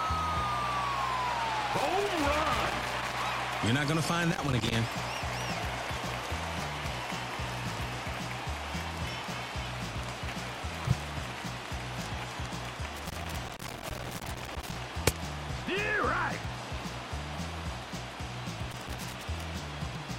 You're not going to find that one again.